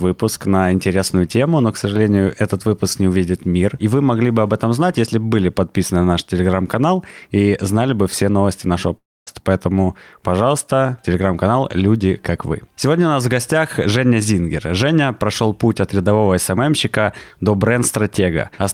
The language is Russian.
выпуск на интересную тему, но, к сожалению, этот выпуск не увидит мир. И вы могли бы об этом знать, если бы были подписаны на наш телеграм-канал и знали бы все новости нашего подкаста. Поэтому, пожалуйста, телеграм-канал «Люди как вы». Сегодня у нас в гостях гостях Женя Зингер. Женя прошел путь от рядового СММщика эм до бренд-стратега,